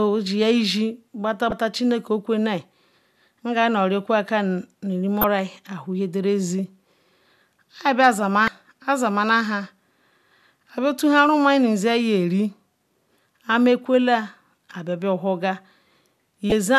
chikeke nha nga a noru kwe nu nkwe bia zamanha amekwe kam a bietu ahan rumin nu ishiya yeri amekwela a bia owuorga i ye zin